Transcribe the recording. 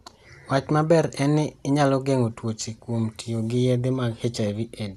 Wach maber en ni inyalo geng'o tuoche kuom tiyo gi yedhe mag HIV/AIDS.